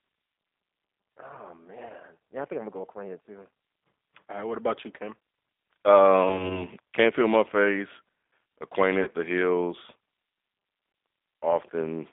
Oh man, yeah, I think I'm gonna go acquainted too. All right, what about you, Kim? Um, can't feel my face. Acquainted the hills. Often